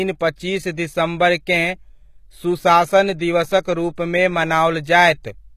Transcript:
पच्चीस दिसम्बरकेँ सुशासन दिवसक रूपमे मनाओल जायत।